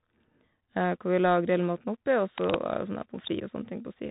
Hvor vi la grillmaten oppi, og så var det sånn der pommes frites og sånne ting på sia